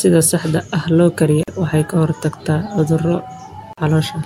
sida saxda ah loo kariyey waxay ka hortagtaa cudurrada caloosha.